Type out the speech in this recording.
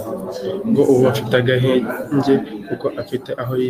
Ngo ubu afite agahenge kuko afite aho